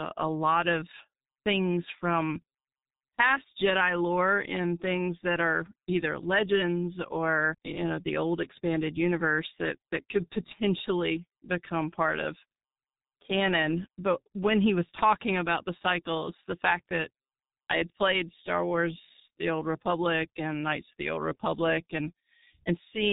a, a lot of things from past Jedi lore in things that are either legends or you know the old expanded universe that that could potentially become part of canon. But when he was talking about the cycles, the fact that I had played Star Wars: The Old Republic and Knights of the Old Republic, and and seeing